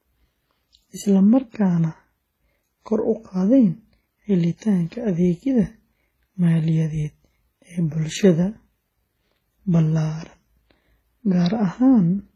islamarkaana kor u qaadeen helitaanka adeegyada maaliyadeed ee bulshada ballaaran gaar ahaan